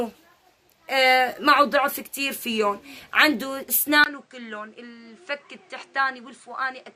آه معه ضعف كثير فيهم عنده اسنانه كلهم الفك التحتاني والفوقاني